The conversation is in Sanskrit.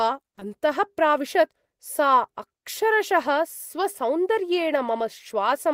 अन्तः प्राविशत्, सा अक्षरशः स्वसौन्दर्येण मम श्वासम्